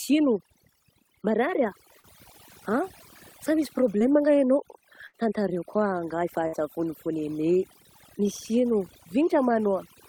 ino? Marary ah? Ah sa misy problème nga anao? Tantarao koa angahy fa aza vonivonegna eh, nisy ino? Vinitra ma anao ah?